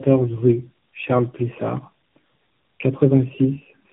rue Charles Plessard, quatre-vingt-six,